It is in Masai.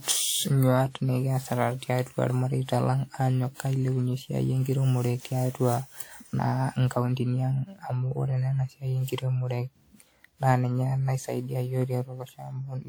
inyuat nekiasita tiatua irmareita leng' aanyok ailepunyie naa esiai enkiremore tiatua inkauntini ang'. Amuu oore naa eena siai enkiremore naa ninye naake esiai